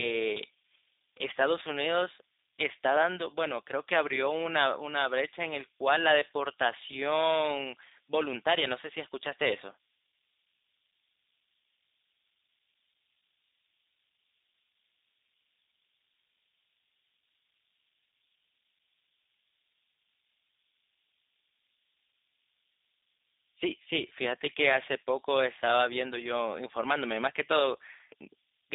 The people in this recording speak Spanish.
que Estados Unidos está dando, bueno, creo que abrió una, una brecha en el cual la deportación voluntaria, no sé si escuchaste eso. Sí, sí, fíjate que hace poco estaba viendo yo, informándome, más que todo,